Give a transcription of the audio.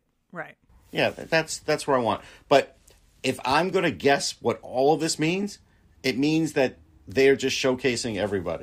Right. Yeah, that's that's where I want. But if I'm going to guess what all of this means, it means that they're just showcasing everybody,